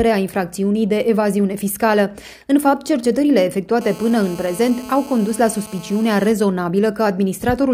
a infracțiunii de evaziune fiscală. În fapt, cercetările efectuate până în prezent au condus la suspiciunea rezonabilă că administratorul